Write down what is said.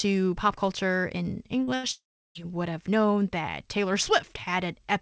to pop culture in English, you would have known that Taylor Swift had an